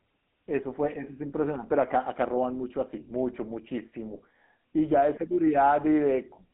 Eso fue, eso es impresionante, pero acá, acá roban mucho así, mucho, muchísimo. Y ya de seguridad y de c-